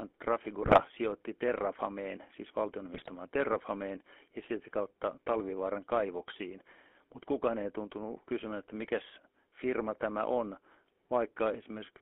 Trafigura sijoitti Terrafameen, siis valtion omistamaan Terrafameen ja sitä kautta Talvivaaran kaivoksiin. Mutta kukaan ei tuntunut kysymään, että mikäs firma tämä on, vaikka esimerkiksi